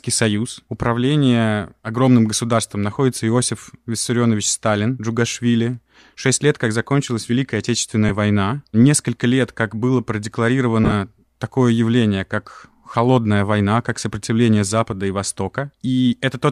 Союз. Управление огромным государством находится Иосиф Виссарионович Сталин, Джугашвили, Шесть лет, как закончилась Великая Отечественная война. Несколько лет, как было продекларировано такое явление, как холодная война, как сопротивление Запада и Востока. И это тот